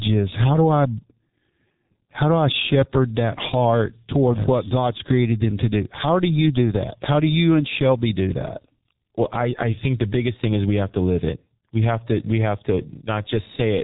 ages, how do I how do I shepherd that heart toward yes. what God's created them to do? How do you do that? How do you and Shelby do that? Well, I, I think the biggest thing is we have to live it. We have to we have to not just say it,